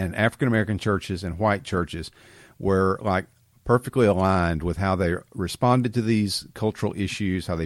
and African American churches and white churches were like perfectly aligned with how they responded to these cultural issues, how they